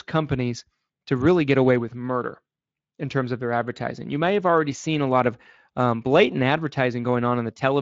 companies to really get away with murder in terms of their advertising. You may have already seen a lot of um, blatant advertising going on on the